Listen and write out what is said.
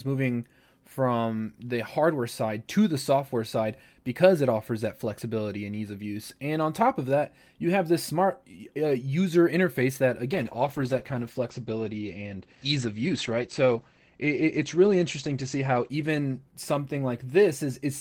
moving from the hardware side to the software side because it offers that flexibility and ease of use. And on top of that, you have this smart uh, user interface that again offers that kind of flexibility and ease of use, right? So it, it's really interesting to see how even something like this is is